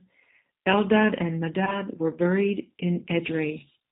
Eldad and Medad were buried in Edrei.